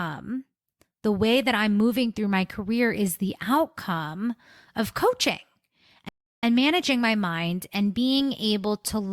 The way that I'm moving through my career is the outcome of coaching and managing my mind and being able to